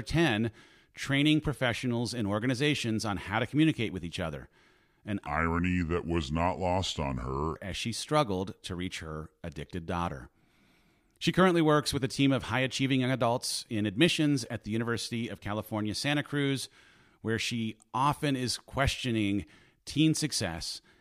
10 training professionals and organizations on how to communicate with each other. An irony that was not lost on her as she struggled to reach her addicted daughter. She currently works with a team of high achieving young adults in admissions at the University of California, Santa Cruz, where she often is questioning teen success